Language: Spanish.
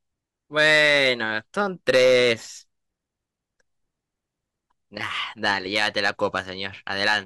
Bueno, son tres. Nah, dale, llévate la copa, señor. Adelante.